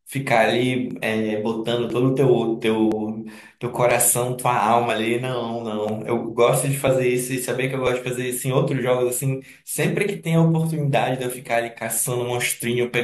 ficar ali é, botando todo o teu, teu, teu coração, tua alma ali. Não, não. Eu gosto de fazer isso e saber que eu gosto de fazer isso em outros jogos assim. Sempre que tem a oportunidade de eu ficar ali caçando monstrinho,